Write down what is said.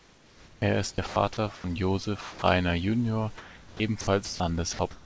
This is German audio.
Er ist der Vater von Josef Krainer junior, der ebenfalls Landeshauptmann